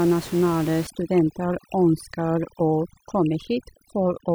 internasjonale studenter ønsker å komme hit for å